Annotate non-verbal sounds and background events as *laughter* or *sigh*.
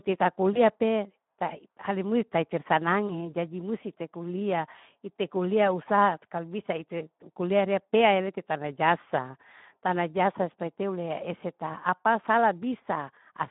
tita kulia pe tae *unintelligible* ale musti tae tersanange jadi musti te kulia ite kulia usaha kalu bisa ite kulia rea pea ite tanda jasa tana jasa supaya teu le ese ta apa sala bisa asa